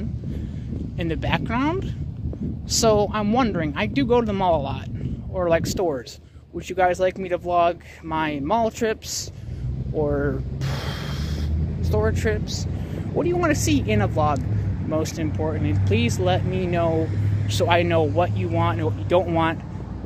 on in the background. So I'm wondering. I do go to the mall a lot, or like stores. Would you guys like me to vlog my mall trips or store trips? What do you want to see in a vlog? Most importantly, please let me know so I know what you want and what you don't want.